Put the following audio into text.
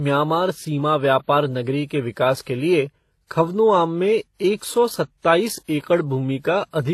Myanmar सीमा व्यापार नगरी के विकास के लिए खवनुआम में एक सौ सत्ताईस एकड़ भूमि का अधिग्रहण